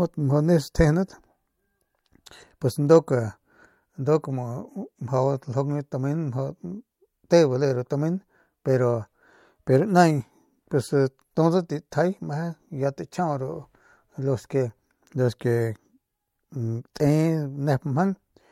mjau nis tjejeunat pues nduk nduk mjau ljung biu tamen mjau te bale ru tamen pero pe naañ pues tudat y tjay meje ya tachjiau ru los que los que te nep mjang